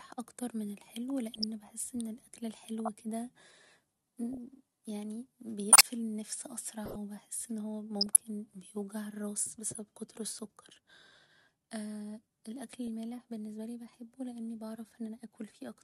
اكتر من الحلو لان بحس ان الأكل الحلو كده اممم يعني بيقفل النفس اسرع و بحس انه هو ممكن بيوجع الراس بسبب كتر السكر الأكل المالح بالنسبالي بحبه لأني بعرف اني اكل فيه اكتر